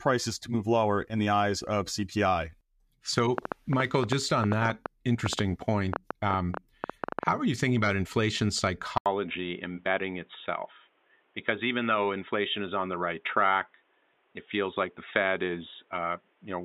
prices to move lower in the eyes of CPI. So, Michael, just on that interesting point, um, how are you thinking about inflation psychology embedding itself because even though inflation is on the right track, it feels like the Fed is uh, you know